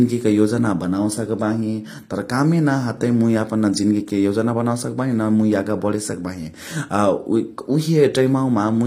जिन्गीक योजना बनावे सकबही। तर कामे नाही हतइ मुइ यापन जिन्गिके योजना न मुझ यागा बढे सकबही । आ उहे टाइमावामा